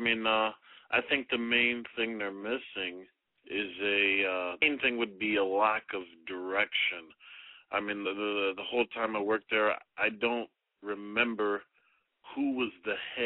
mean, uh, I think the main thing they're missing is a uh, main thing would be a lack of direction. I mean, the, the the whole time I worked there, I don't remember who was the